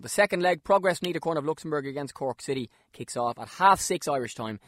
The second leg, progress Niederkorn of Luxembourg against Cork City, kicks off at half six Irish time